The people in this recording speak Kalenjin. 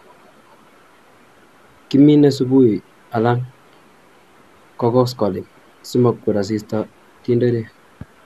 Kimine subui alan ko koskoleng' simokwer asista tenderek.